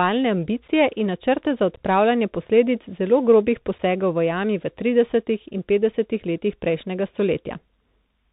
ambicije in načrte za odpravljanje posledic zelo grobih posegov v jami v tridesetih in petdesetih letih prejšnjega stoletja.